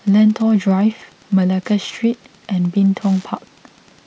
Lentor Drive Malacca Street and Bin Tong Park